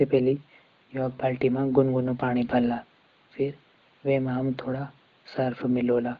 पैली योक बल्टी मा गुनगुनाना पाणी भरला। फिर वेमा हम थुडा सर्फ मिलोला।